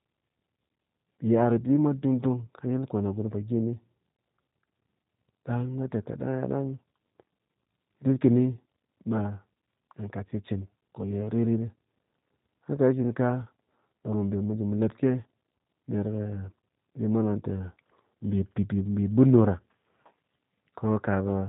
yit'ar bi mwa dungdung ka yil ko ne gurm po gyi nyi ɗang gha té kadang yaɗang ritkɨni be gha kat shitchɨn ko ye ritrit, gha kat shitchɨn ka ɓe mu be mu ji mu lep ke, ner kɨ bi mwa nang té mbi pipi bun ɗoɗa, ko ka ɓe